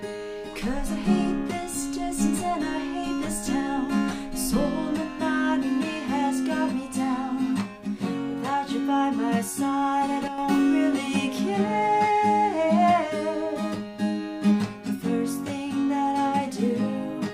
Cause I hate this distance and I hate this town. This whole monotony has got me down. Without you by my side, I don't.